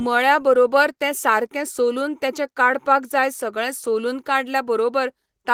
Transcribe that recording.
उमळ्या बरोबर ते सारकें सोलून तेचें काडपाक जाय सगळें सोलून काडल्या बरोबर